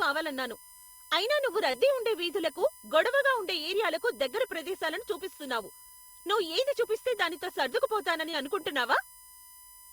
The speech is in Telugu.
కావాలన్నాను, అయినా నువ్వు రద్దీ ఉండే వీధులకు, గొడవగా ఉండే ఏరియాలకు దగ్గర ప్రదేశాలను చూపిస్తున్నావు. నువ్వు ఏది చూపిస్తే దానితో సర్డుకుపోతానని అనుకుంటున్నావా?